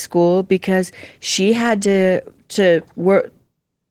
school because she had to to work